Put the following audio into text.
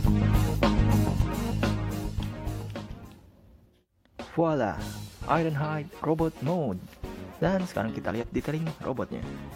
Voila, Ironhide Robot Mode. Dan sekarang kita lihat detailing robotnya.